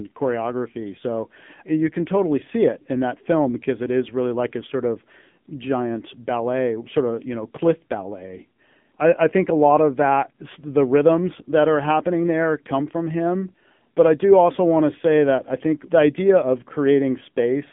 and choreography. So you can totally see it in that film because it is really like a sort of giant ballet, sort of, you know, cliff ballet. I, think a lot of that, the rhythms that are happening there come from him. But I do also want to say that I think the idea of creating space